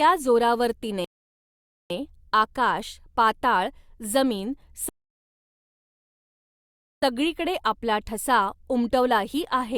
त्या जोरावर तिने आकाश, पाताळ, जमीन सगळीकडे आपला ठसा उमटवलाही आहे.